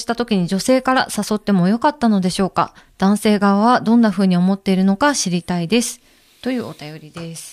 した時に女性から誘ってもよかったのでしょうか男性側はどんな風に思っているのか知りたいです。というお便りです。